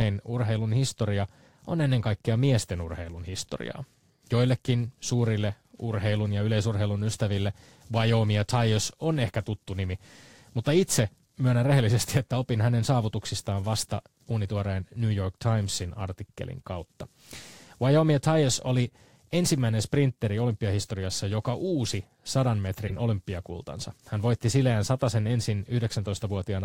urheilun historia on ennen kaikkea miesten urheilun historiaa. Joillekin suurille urheilun ja yleisurheilun ystäville Wyoming ja Tyus on ehkä tuttu nimi, mutta itse myönnän rehellisesti, että opin hänen saavutuksistaan vasta uunituoreen New York Timesin artikkelin kautta. Wyoming ja Tyus oli – ensimmäinen sprinteri olympiahistoriassa, joka uusi sadan metrin olympiakultansa. Hän voitti sileän sen ensin 19-vuotiaana